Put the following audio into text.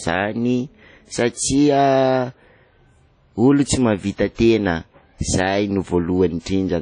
zany satria olo tsy mahavita tena, izay no voalohany indrindra